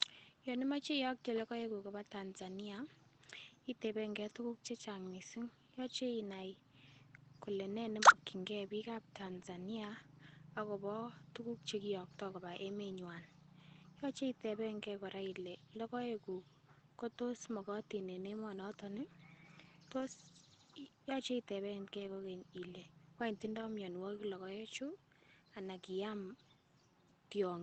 Yon imoe iyokte logoekuk koba Tanzania, itebengei tuguk chechang' missing' yoche inai kole nee nemokyingei bikab Tanzania agobo tuguk chekiyokto koba emenywan . Yoche itebengei kora ile logoekuk kotos mokotin en emonoton ii? Tos yoche itebengei kokeny ile wany tindoi mionwogik logoechu? Ana kiam tiong'ik